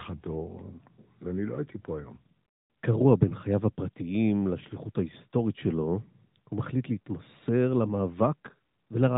בהבטחתו, אז אני לא הייתי פה היום. קרוע בין חייו הפרטיים לשליחות ההיסטורית שלו, הוא מחליט להתמסר למאבק ולרעיון